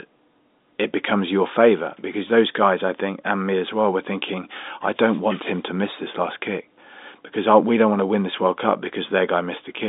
It becomes your favour because those guys, I think, and me as well, were thinking, I don't want him to miss this last kick because we don't want to win this World Cup because their guy missed the